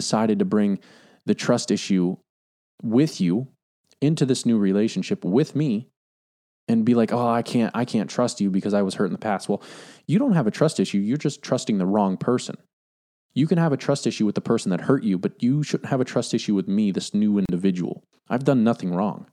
decided to bring the trust issue with you into this new relationship with me and be like, "Oh, I can't I can't trust you because I was hurt in the past." Well, you don't have a trust issue. You're just trusting the wrong person. You can have a trust issue with the person that hurt you, but you shouldn't have a trust issue with me, this new individual. I've done nothing wrong.